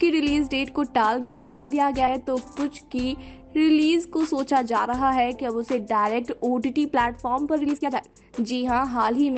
की release date को टाल दिया गया है तो कुछ की रिलीज़ को सोचा जा रहा है कि अब उसे डायरेक्ट ओ टी प्लेटफॉर्म पर रिलीज़ किया जाए जी हाँ हाल ही